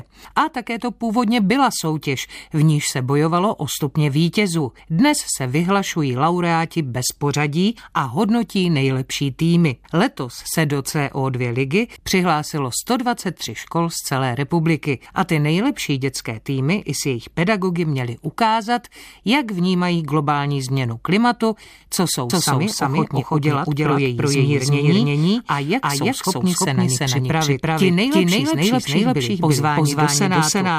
A také to původně byla soutěž, v níž se bojovalo o stupně vítězů. Dnes se vyhlašují laureáti bez pořadí a hodnotí nejlepší týmy. Letos se do CO2 ligy přihlásilo 123 škol z celé republiky a ty nejlepší dětské týmy i s jejich pedagogy měly ukázat, jak vnímají globální globální změnu klimatu, co jsou sami ochotni udělat pro její zmírnění a jak jsou schopni se na ní připravit. Ti nejlepší z nejlepších byli pozváni do Senátu.